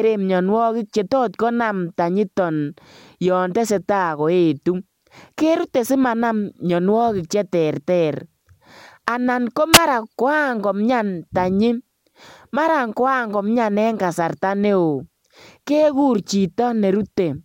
mionuokik chetot konam tanyiton yon tesetaa koetu, kerite simanam mionuokik cheterter anan komara koankomian tanyi, maran koankomian en kasarta neo kekur chito nerute,